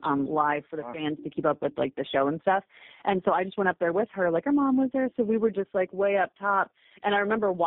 um, live for the wow. fans to keep up with like the show and stuff. And so I just went up there with her, like her mom was there, so we were just like way up top. And I remember